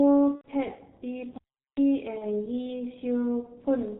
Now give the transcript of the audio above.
Poh Ted De Ponti and Yee Siew Pun